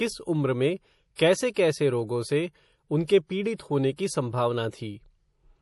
किस उम्र में, कैसे कैसे रोगो से, उनके पीड़ित होने की, संभावना, थी